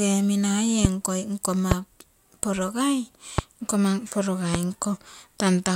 omi nagai enko nko mma porogai. nkomma nko porogai tan